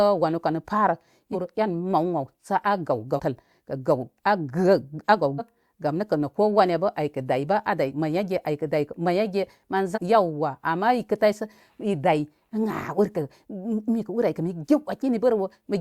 wanu kay parə guru en maw ən aw sə a gaw gawtəl a gəw Gam nəkə nə kowana bə aykə dayba a day mayya ge aykə day mayyage mə yawa. Ama i kə tay sə one day urkə mimikə ur ay kə mi gew wəkini bərəwo. Mə